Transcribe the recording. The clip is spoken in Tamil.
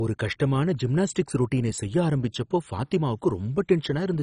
ஒரு கஷ்டமான ஜிம்னாஸ்டிக்ஸ் ரொட்டீனை செய்ய ஆரம்பிச்சப்போ ஃபாத்திமாவுக்கு ரொம்ப டென்ஷனா இருந்துச்சு.